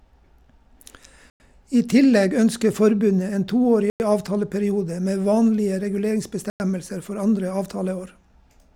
I tillegg ønsker forbundet en toårig avtaleperiode med vanlige reguleringsbestemmelser for andre avtaleår.